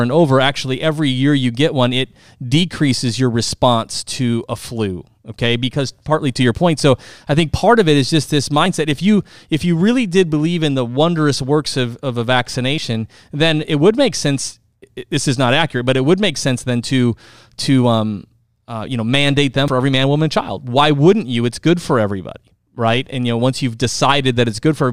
and over, actually every year you get one, it decreases your response to a flu. Okay, because partly to your point, so I think part of it is just this mindset. If you if you really did believe in the wondrous works of, of a vaccination, then it would make sense. This is not accurate, but it would make sense then to to um, uh, you know, mandate them for every man, woman, child. Why wouldn't you? It's good for everybody, right? And you know, once you've decided that it's good for